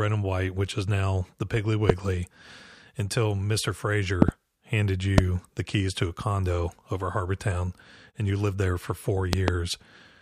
red and white, which is now the Piggly Wiggly, until Mr. Fraser handed you the keys to a condo over Harbor Town and you lived there for four years.